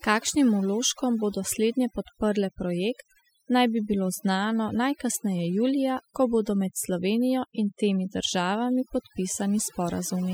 kakšnim vložkom bodo slednje podprle projekt, naj bi bilo znano najkasneje julija, ko bodo med Slovenijo in temi državami podpisani sporazumi.